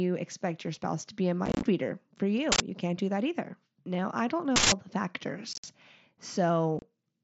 you expect your spouse to be a mind reader for you. You can't do that either. Now, I don't know all the factors. So,